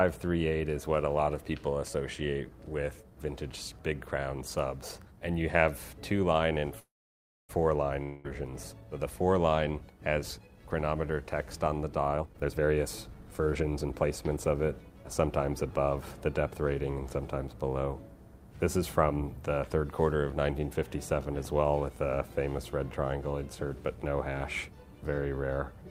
6538 is what a lot of people associate with vintage big crown subs. And you have two line and four line versions. So the four line has chronometer text on the dial. There's various versions and placements of it, sometimes above the depth rating and sometimes below. This is from the third quarter of 1957 as well, with a famous red triangle insert, but no hash. Very rare.